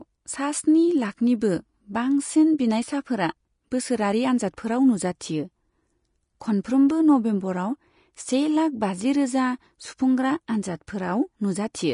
सा स्नि लाखनिबो बांसिन बिनायसाफोरा बोसोरारि आन्जादफोराव नुजाथियो, खनफ्रोमबो नबेम्बराव से लाख बाजि रोजा सुफुंग्रा आन्जादफोराव नुजाथियो।